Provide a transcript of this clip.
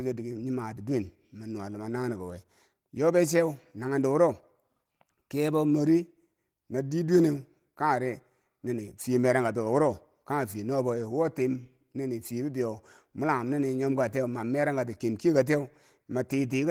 chocho dekero nye mati duwene na nua luma nanghe dowe yobe chew nanghen do woro kebomori no diye duwe neu kari nini fiye meran kabako woro kanghe fiye nobe we wo timinini fiye bibeiyo mulaghen nyom ka mam marankati keyim kiyekatiyeu matiti